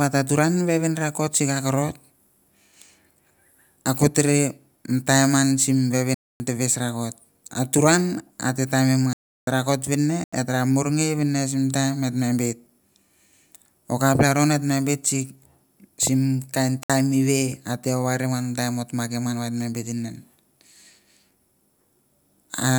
va ta turan mi vevin rakot sika korot, ako tere taim an sim vevin ta ves rakot. A turan ate taiinim ngan, rakot ven ne, et ta ra moirngei ven ne sim taim et me bet. Okap lalron et me bet sik sim kain taim o ve a te overim ngan mi taim o ta makim ngan va et me bet erien.